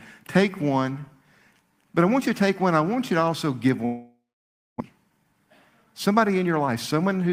Take one. But I want you to take one. I want you to also give one Somebody in your life, someone